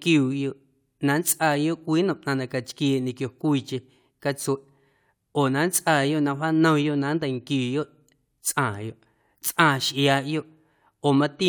nñenquiuuꞌyoꞌ na nntsꞌaayoꞌ cwii nnom na caxquieeꞌ ñequio cwiicheⁿ catsueꞌ oo na nntsꞌaayoꞌ na wjaanomyoꞌ na nnteinquiuyoꞌ tsꞌaaⁿyoꞌ, tsꞌaaⁿ xꞌiaaꞌyoꞌ oo mati